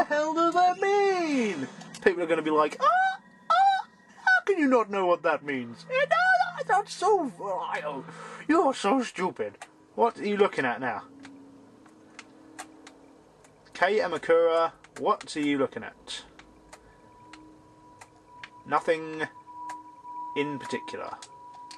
hell does that mean? People are going to be like, ah, ah, how can you not know what that means? That's so vile. You're so stupid. What are you looking at now? Kei Amakura, what are you looking at? Nothing in particular.